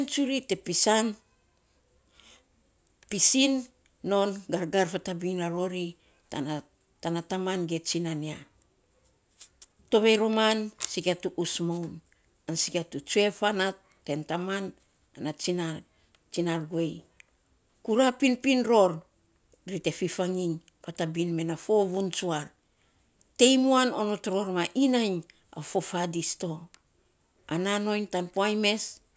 us noun.